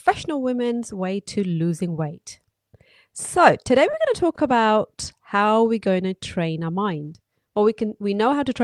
professional women's way to losing weight. So, today we're going to talk about how we're going to train our mind. Well, we can we know how to